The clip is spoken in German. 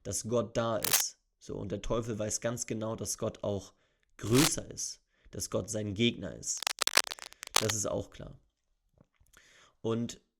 dass Gott da ist. So, und der Teufel weiß ganz genau, dass Gott auch größer ist, dass Gott sein Gegner ist. Das ist auch klar. Und